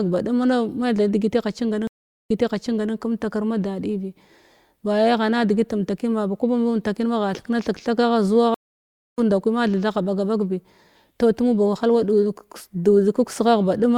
baɗum ma the degit agha ceing cin kəmtakr ma dadibi ba wai agha na degit mtakin ma bu ku mam takakin magha theknathig rhak agha zuwa nda kwi mathei thah agha ɓaga ɓag bi toh tumu ba wahal wa du-du da tukseghagh baɗum